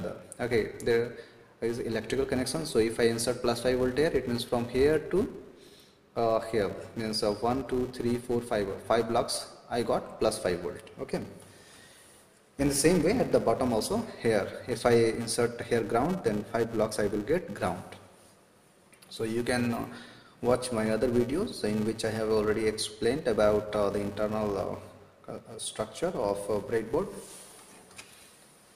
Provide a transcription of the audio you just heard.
other okay there is electrical connection so if i insert plus 5 volt here it means from here to uh, here means uh, 1 2 3 4 5 5 blocks I got plus 5 volt okay in the same way at the bottom also here if I insert here ground then 5 blocks I will get ground so you can uh, watch my other videos in which I have already explained about uh, the internal uh, uh structure of uh, breadboard